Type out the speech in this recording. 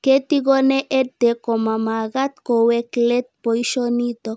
Ketikone EdTech komamagat kowek let poisho nitok